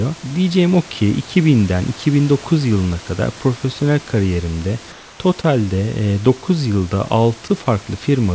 Diyeceğim o ki 2000'den 2009 yılına kadar profesyonel kariyerimde totalde 9 yılda 6 farklı firmada